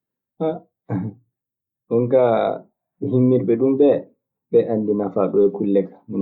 ɗun kaa hinniiɓe ɗun ɓee, ɓee anndi nafaa ɗee kulle kaa. Minen